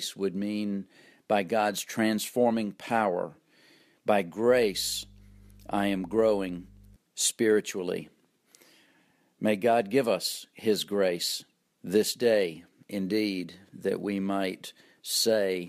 would mean by God's transforming power, by grace, I am growing spiritually. May God give us His grace this day, indeed, that we might say,